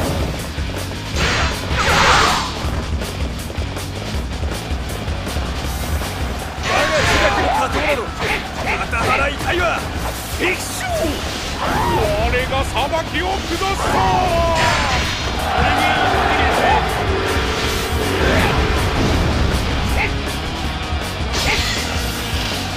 先を崩すぞ